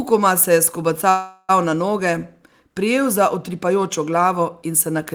Mukoma se je skobacal na noge, prijel za utripajočo glavo in se